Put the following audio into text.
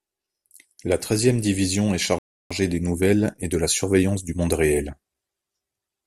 La treizième division est chargée des nouvelles et de la surveillance du monde réel.